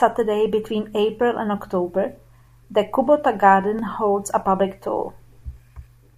Saturday between April and October, the Kubota Garden holds a public tour.